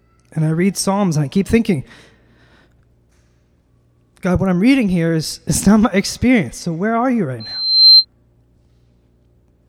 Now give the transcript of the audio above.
And I read Psalms and I keep thinking, God, what I'm reading here is, is not my experience. So where are you right now?